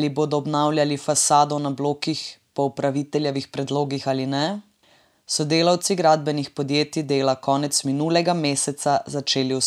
ali bodo obnavljali fasado na blokih po upraviteljevih predlogih ali ne, so delavci gradbenih podjetij dela konec minulega meseca začeli v